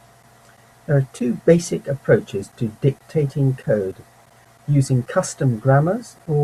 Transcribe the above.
There are two basic approaches to dictating code: using custom grammars or